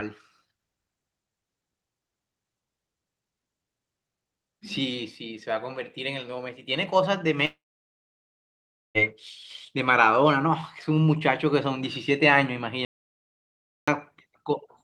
Sí, sí, se va a convertir en el nuevo Messi. Tiene cosas de de, de Maradona, ¿no? Es un muchacho que son 17 años, imagínate. Una, co-